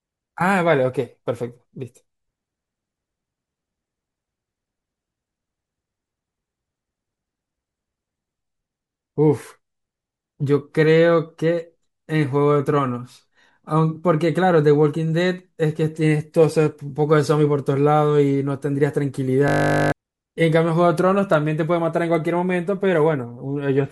Ah, vale, ok, perfecto, listo. Uf, yo creo que en Juego de Tronos. Aun- Porque claro, The Walking Dead es que tienes todo ese poco de zombie por todos lados y no tendrías tranquilidad. En cambio, en Juego de Tronos también te puede matar en cualquier momento, pero bueno, un- yo